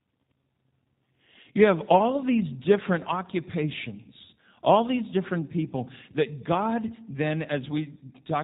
You have all these different occupations, all these different people that God then, as we talked